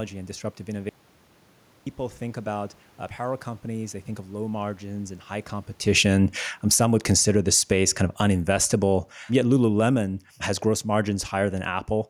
and disruptive innovation. people think about apparel companies, they think of low margins and high competition. Um, some would consider the space kind of uninvestable. Yet Lululemon has gross margins higher than Apple